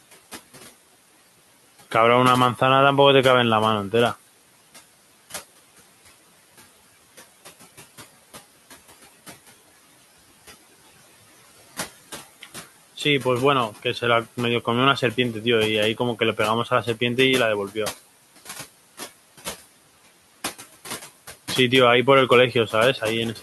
Cabrón, una manzana tampoco te cabe en la mano entera. Sí, pues bueno, que se la medio comió una serpiente, tío, y ahí como que le pegamos a la serpiente y la devolvió. Sí, tío, ahí por el colegio, ¿sabes? Ahí en ese